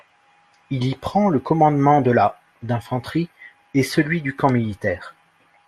Il y prend le commandement de la d’infanterie et celui du camp militaire.